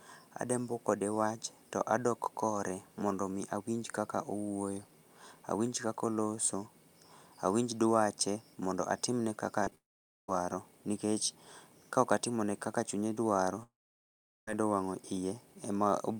Adembo kode wach, to adok kore mondo omi awinj kaka owuoyo. Awinj kaka oloso, awinj dwache mondo atimne kaka dwaro, nikech ka ok atimo ne kaka chunye dwaro, medo wangó iye ema